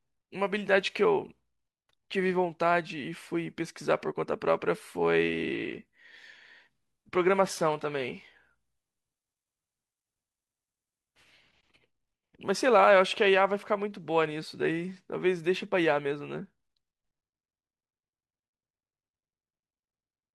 uma habilidade que eu tive vontade e fui pesquisar por conta própria foi programação também. Mas sei lá, eu acho que a IA vai ficar muito boa nisso, daí talvez deixe pra IA mesmo, né?